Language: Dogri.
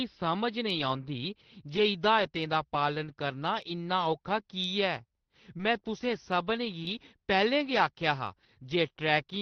समझ नेईं औंदी जे हिदायतें दा पालन करना इन्ना औखा की ऐ। में तुसें सभनें गी पैह्‌लें गै आखेआ हा जे ट्रैकिंग